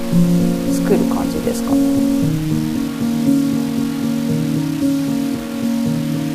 作る感じですかね。